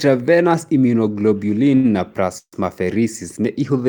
Intravenous immunoglobulin na plasmapheresis nĩ